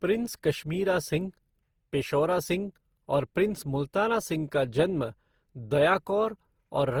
Prince Kashmira Singh, Peshaura Singh और prince Multana Singh का जन्म दया कौर और